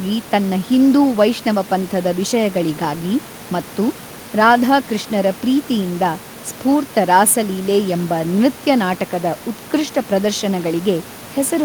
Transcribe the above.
ತನ್ನ ಹಿಂದೂ ವೈಷ್ಣವಪಂಥದ ವಿಷಯಗಳಿಗಾಗಿ ಮತ್ತು ರಾಧಾ-ಕೃಷ್ಣರ ಪ್ರೀತಿಯಿಂದ ಸ್ಫೂರ್ತ ರಾಸಲೀಲೆ ಎಂಬ ನೃತ್ಯ ನಾಟಕದ ಉತ್ಕೃಷ್ಟ ಪ್ರದರ್ಶನಗಳಿಗೆ